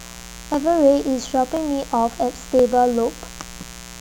Everette IS dropping Me off At Stable Loop